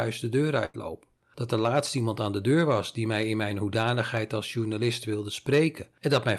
thuis de deur uitloop dat er laatst iemand aan de deur was die mij in mijn hoedanigheid als journalist wilde spreken en dat mijn